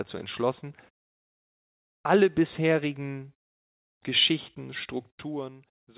dazu entschlossen, alle bisherigen Geschichten, Strukturen,